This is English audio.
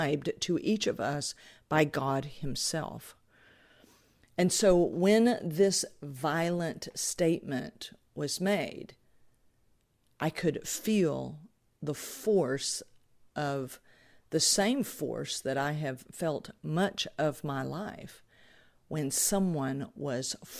to each of us by God Himself. And so when this violent statement was made, I could feel the force of the same force that I have felt much of my life when someone was